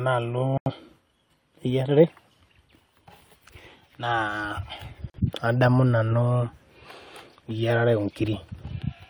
tenaalo eyiarare naa adamu nanu eyiarare oo nkiri